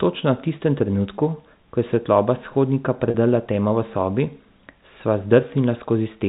točno tistem trenutku, ko je svetloba s hodnika predrla temo v sobi, sva zdrsnila skozi